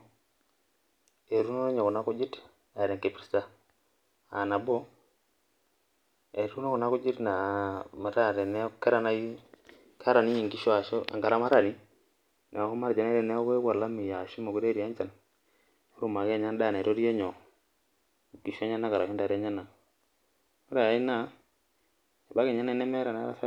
etuuno ninye kuna kujit eeta enkipirta ,aa nabo etuuno ninye kuna kuji aa keta ninye nkishu ashu enkaramatani neeku matejo naaji teneeku eyeuo olameyu ashu mookure etii enchan ,netum ake ninye endaa naititiyie nkishu orashu ntae enyenak ,ore naa ina imaniki naaji aa ore ena tasat